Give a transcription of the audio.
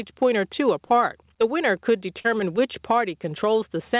point or two apart. The winner could determine which party controls the